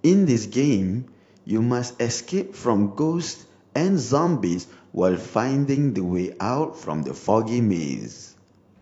in this game you must escape from ghosts and zombies while finding the way out from the foggy maze